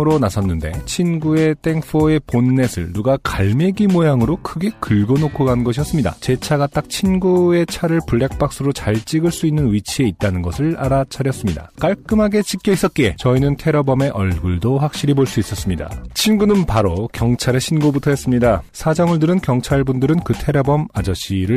나섰는데 친구의 땡포의 본넷을 누가 갈매기 모양으로 크게 긁어놓고 간 것이었습니다. 제 차가 딱 친구의 차를 블랙박스로 잘 찍을 수 있는 위치에 있다는 것을 알아차렸습니다. 깔끔하게 찍혀 있었기에 저희는 테러범의 얼굴도 확실히 볼 수 있었습니다. 있었습니다. 친구는 바로 경찰에 신고부터 했습니다. 사정을 들은 경찰분들은 그 테라범 아저씨를